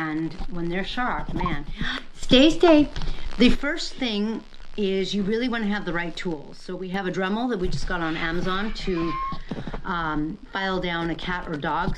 and when they're sharp, man. Stay, stay. The first thing is you really want to have the right tools. So we have a Dremel that we just got on Amazon to um, file down a cat or dog's